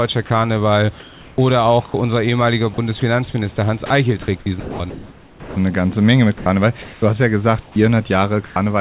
Karneval. Oder auch unser ehemaliger Bundesfinanzminister Hans Eichel trägt diesen Orden. Also eine ganze Menge mit Karneval. Du hast ja gesagt, 400 Jahre